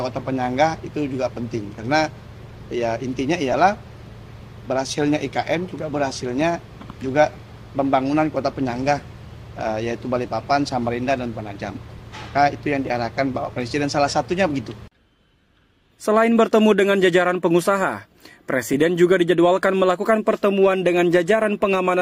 penyangga itu juga penting karena ya intinya ialah berhasilnya IKN juga berhasilnya juga pembangunan kota penyangga uh, yaitu Balikpapan, Samarinda dan Panajam. Maka itu yang diarahkan Bapak Presiden salah satunya begitu. Selain bertemu dengan jajaran pengusaha, Presiden juga dijadwalkan melakukan pertemuan dengan jajaran pengamanan